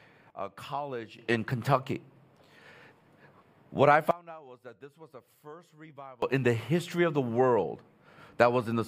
uh, College in Kentucky. What I found out was that this was the first revival in the history of the world that was in the